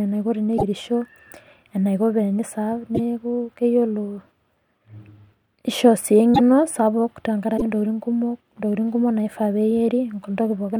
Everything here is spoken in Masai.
enaiko teneyierisho, enaiko teni serve neeku keyiolo nisho si eng'eno sapuk tenkaraki ntokiting kumok, ntokiting kumok naifaa peyieri, entoki pookin